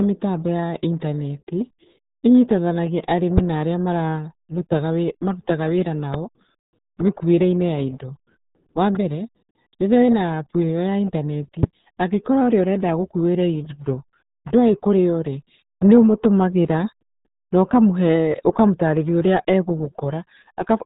mĩtambo ya intaneti, inyitanagia arĩmi na arĩa mararutaga marutaga wĩra nao, mĩkuĩre-inĩ ya indo. Wa mbere, rĩrĩa wĩna appu ĩyo ya intaneti, angĩkorwo ũrĩa ũrenda agũkuĩre indo ndoĩ kũrĩa ũrĩ, nĩ ũmũtũmagĩra, na ũkamũhe, ũkamũtarĩria ũrĩa egũgũkora.